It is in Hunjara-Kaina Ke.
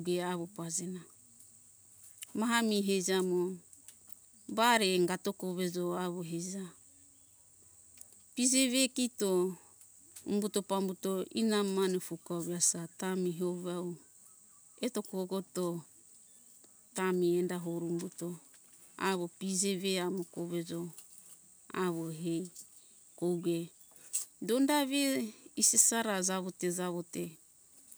awo pazena maha mi eiza mo bare ingato kove jo awo eiza piji vi kito umbuto pambuto ina mane fuka vesa tami huvau eto kogoto tami enda horu umbuto awo pije ve amo kove jo awo hei kouge donda ve isesara jawo te - jawo te